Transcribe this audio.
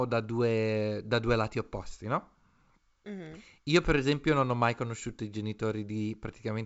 da due, da due lati opposti, no? Mm-hmm. Io per esempio non ho mai conosciuto i genitori di praticamente